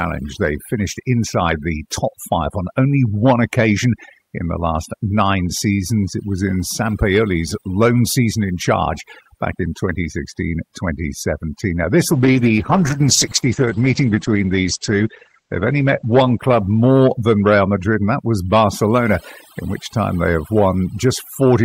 challenge. They've finished inside the top five on only one occasion in the last nine seasons. It was in Sampaoli's lone season in charge back in 2016 2017. Now, this will be the 163rd meeting between these two. They've only met one club more than Real Madrid, and that was Barcelona, in which time they have won just 48.